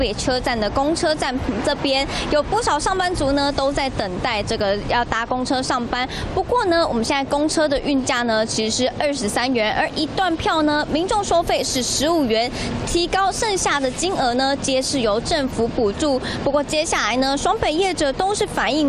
北车站的公车站这边，有不少上班族呢，都在等待这个要搭公车上班。不过呢，我们现在公车的运价呢，其实是二十三元，而一段票呢，民众收费是十五元，提高剩下的金额呢，皆是由政府补助。不过接下来呢，双北业者都是反映